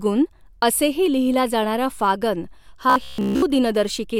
असेही लिहिला जाणारा फागन हा हिंदू दिनदर्शिकेचा